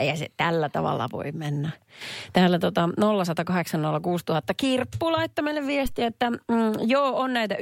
ja se tällä tavalla voi mennä. Täällä tota 0806000 Kirppu laittoi meille viestiä, että mm, joo, on näitä